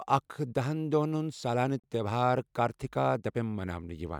اكھ دہن دوہن ہٗند سالانہٕ تیوہار كارتھِكا دیپم مناونہٕ یوان